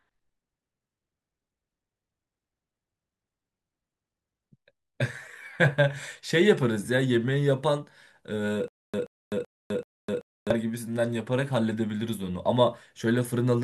Şey yaparız ya yemeği yapan e, gibisinden yaparak halledebiliriz onu. Ama şöyle fırın